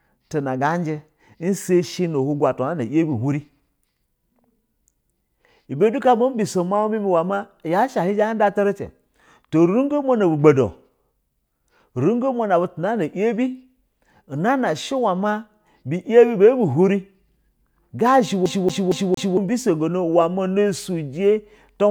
tuna gaji in sashi na obhigo atwa na saishi uhurini, ibe po do omo biso mau mime ya she a hinzha ha da tirici to rugoma na bugbo du, rugoma nab utu nayabi na she ma bi yabi ba bu huri. Kasha uba bu bisogo no uwe ma na suji a tu